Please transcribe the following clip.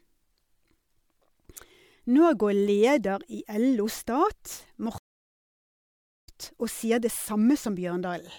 Nå går leder i LO Stat , Morten ut og sier det samme som Bjørndalen.